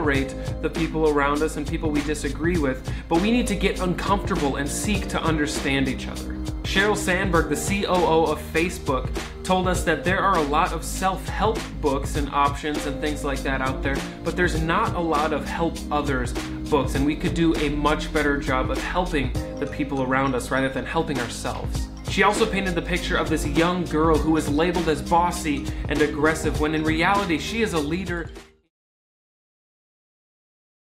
the people around us and people we disagree with, but we need to get uncomfortable and seek to understand each other. Sheryl Sandberg, the COO of Facebook, told us that there are a lot of self help books and options and things like that out there, but there's not a lot of help others books, and we could do a much better job of helping the people around us rather than helping ourselves. She also painted the picture of this young girl who is labeled as bossy and aggressive when in reality she is a leader in training in need of just a little bit of